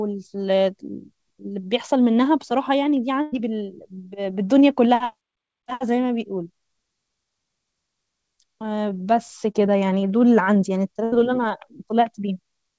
واللي بيحصل منها بصراحه يعني دي عندي بال... ب- بالدنيا كلها زي ما بيقول آه، بس كده يعني دول اللي عندي يعني الثلاثه دول اللي انا طلعت بيهم